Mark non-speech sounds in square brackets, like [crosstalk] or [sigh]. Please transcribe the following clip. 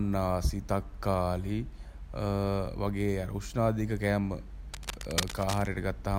අන්නාසි [hesitation] තක්කාලි [hesitation] වගේ උෂ්ණාධික කෑම [hesitation] ආහාරයට ගත්තාමත්